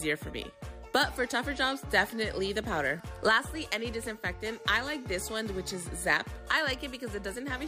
for me. But for tougher jobs, definitely the powder. Lastly, any disinfectant. I like this one, which is Zap. I like it because it doesn't have a